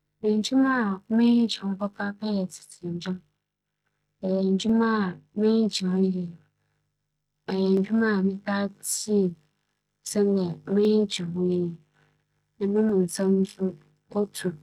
Ndwom ahorow pii na ͻwͻ hͻ na dza m'enyi gye ho nye "highlife" a ofir Ghana. Siantsir nye dɛ, meyɛ Ghananyi na dɛm ndwom yi kasa kyerɛ nyimpa ara yie osiandɛ mpanyimfo dodowara wͻtoow dɛm ndwom yi na wͻka nsɛm kyerɛ hɛn